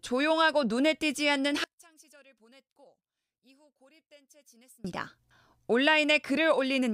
조용하고 눈에 띄지 않는 학창 시절을 보냈고 이후 고립된 채 지냈습니다. 온라인에 글을 올리는